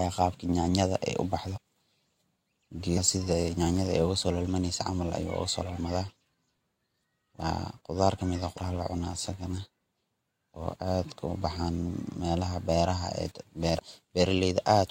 aysan nyanyada ay u baxdo . Geedaha sidi yanayada ogasoo lalmaneyso ayuu ogasoo lalmanaya waa khudaar kamid ah khudaraha laga ganacsado oo aad ooga baxaan meelaha beeraha ee beeralayda aad